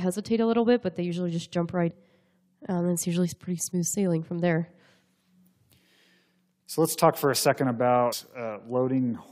hesitate a little bit, but they usually just jump right Um, and it's usually pretty smooth sailing from there. So let's talk for a second about uh, loading